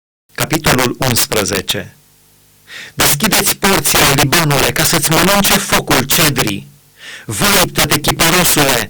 capitolul 11. Deschideți porțile, Libanule, ca să-ți mănânce focul cedrii. Vai, tăte, chiparosule,